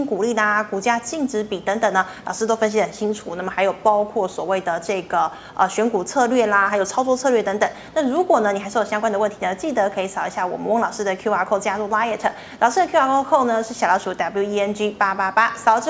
股利啦、股价净值比等等呢，老师都分析得很清楚。那么还有包括所谓的这个呃选股策。略啦，还有操作策略等等。那如果呢，你还是有相关的问题呢，记得可以扫一下我们翁老师的 Q R Code 加入 Liat 老师的 Q R Code 呢是小老鼠 W E N G 八八八，扫了之